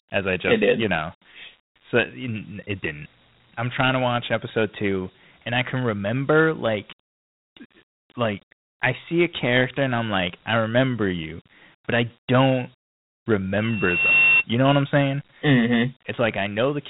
as I just you know. So it didn't. I'm trying to watch episode two, and I can remember like, like I see a character, and I'm like, I remember you, but I don't remember them. You know what I'm saying? Mm-hmm. It's like I know the